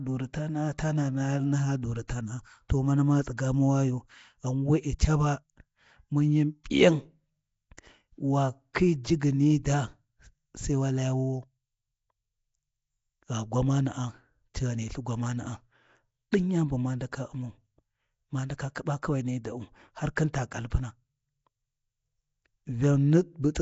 duru tanəa tana laya naha duru tana’a, to mani ma tsiga mu wayu ghan we’e caba, mun yan p’iyan wa khin jigyi ni daa Sai wa laya wuwau, gha gwamana’a ci ghani lthi gwamana’a ɗin yani bu ma ndaka U’mau, ma ndaka khiɓa kawai ni da’u har khin ta kalpuna Vyan ni